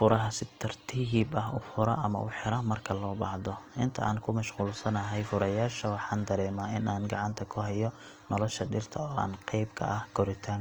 furaha si tartiib ah u fura ama u xira marka loo baahdo. Inta aan ku mashquulsanahay furayaasha, waxaan dareemaa in aan gacanta ku hayo nolosha dhirta oo aan qayb ka ahay